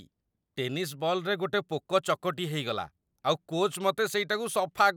tennis ବଲ୍‌ରେ ଗୋଟେ ପୋକ ଚକଟି ହେଇଗଲା ଆଉ କୋଚ୍‌ ମତେ ସେଇଟାକୁ ସଫା